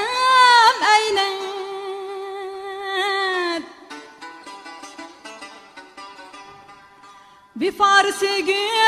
eyler bi Farsi güyef